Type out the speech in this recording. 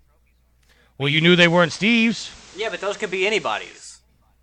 Well, you knew they weren't Steve's. Yeah, but those could be anybody's.